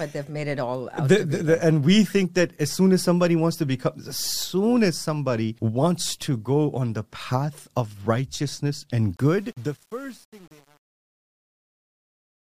But they've made it all out. The, the, the, and we think that as soon as somebody wants to become, as soon as somebody wants to go on the path of righteousness and good, the first thing they have to do as a woman is to put on